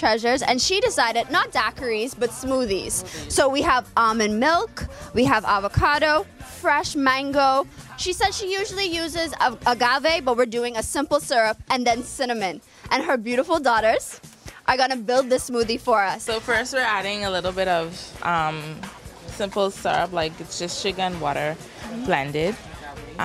Treasures, and she decided not daiquiris, but smoothies. So we have almond milk, we have avocado, fresh mango. She said she usually uses agave, but we're doing a simple syrup and then cinnamon. And her beautiful daughters are gonna build this smoothie for us. So first, we're adding a little bit of um, simple syrup, like it's just sugar and water blended.